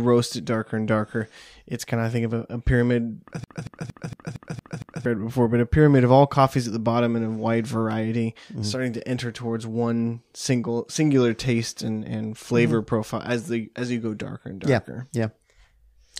roast it darker and darker, it's kind of I think of a, a pyramid. I think described it before, but a pyramid of all coffees at the bottom and a wide variety, mm-hmm. starting to enter towards one single singular taste and and flavor mm-hmm. profile as the as you go darker and darker. Yeah. yeah.